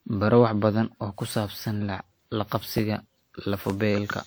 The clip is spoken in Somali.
Baro wax badan oo ku saabsan la qabsiga lafo-beelka.